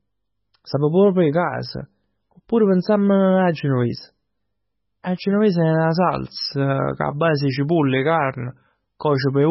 sap proprj 'e cas. Oppur pensamm 'a genuves. 'A genoves è 'na salsa cu 'a base 'e cipolle, 'e carne, coce